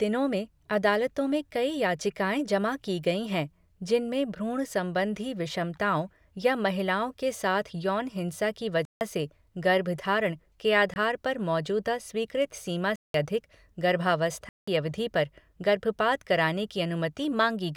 दिनों में अदालतों में कई याचिकाएँ जमा की गईं हैं जिनमें भ्रूण संबंधी विषमताओं या महिलाओं के साथ यौन हिंसा की वजह से गर्भधारण के आधार पर मौजूदा स्वीकृत सीमा अधिक गर्भावस्था की अवधि पर गर्भपात कराने की अनुमति माँगी